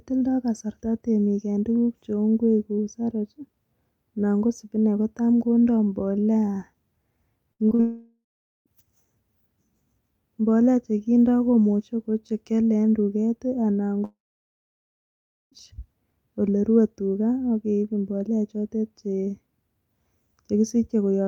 Oletomdai. kasarta kouu ngweek cheuuu saratyeeek kendaiii ngweek cheuuuuu ketureeek ap.tuga tap. keminee ngwechuuu kotete keeeee kichopee betit nekoiii. nea AK kemuchiii